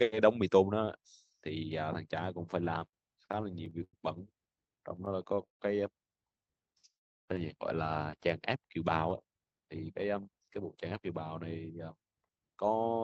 cái đống mì tôm đó thì à, thằng trả cũng phải làm khá là nhiều việc bận trong đó là có cái cái gì gọi là tràn áp kiều bào á thì cái um, cái vụ tràn áp kiều bào này uh, có